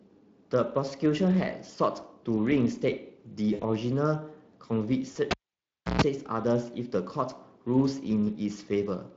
the prosecution had sought to reinstate the original convictions six others if the court rules in its favour